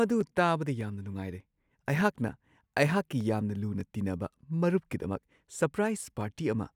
ꯃꯗꯨ ꯇꯥꯕꯗ ꯌꯥꯝꯅ ꯅꯨꯡꯉꯥꯏꯔꯦ ! ꯑꯩꯍꯥꯛꯅ ꯑꯩꯍꯥꯛꯀꯤ ꯌꯥꯝꯅ ꯂꯨꯅ ꯇꯤꯟꯅꯕ ꯃꯔꯨꯞꯀꯤꯗꯃꯛ ꯁꯔꯄ꯭ꯔꯥꯏꯖ ꯄꯥꯔꯇꯤ ꯑꯃ